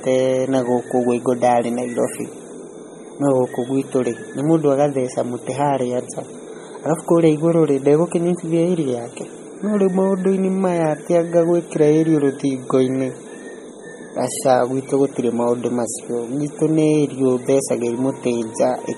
nagũkũ ũguo hĩngo ndarĩ Nairobi. No gũkũ gwitũ rĩ nĩ mũndũ agatheca mũtĩ harĩa nja arabu kũrĩa igũrũ rĩ ndegukinyitithia ĩriũ yake. No rĩu maũndũ-inĩ maya atĩ anga gwĩkĩra ĩriũ rũthingo-inĩ aca gwitũ gũtirĩ maũndũ macio gwitũ nĩ ĩriũ ũthecagĩriria mũtĩ nja